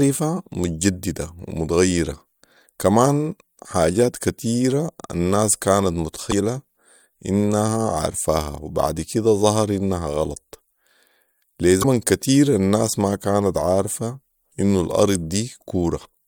والمعرفه متجدده ومتغيره كمان حاجات كتيره الناس كانت متخيله انها عارفها وبعد كده ظهر انها غلط لي زمن كتير الناس ما كانت عارفه انه الارض دي كوره